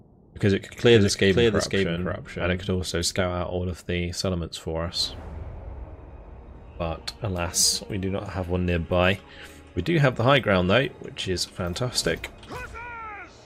because it could clear the Skaven corruption and it could also scour out all of the settlements for us. But alas, we do not have one nearby. We do have the high ground though, which is fantastic.